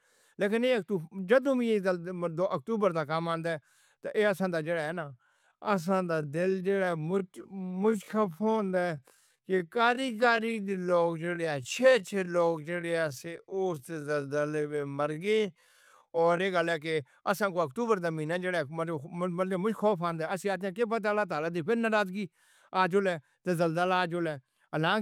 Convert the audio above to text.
لیکن ایہ جدوں وی یکم اکتوبر تک آندا ہے تاں احسان دینا غیرمتوازن ہو جاندا ہے۔ ایہ کاریگری دے لوگ جو اچھے اچھے لوگ جو ایسے مار گئے اور ایہ کہہ لے کے بیشمار اکتوبر دا مہینہ جو کھو جاندا ہے۔ ناراضگی آج اُلّہ جلدی